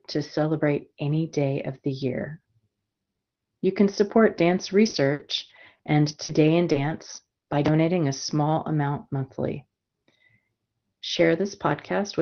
to celebrate any day of the year. You can support dance research and Today in Dance by donating a small amount monthly. Share this podcast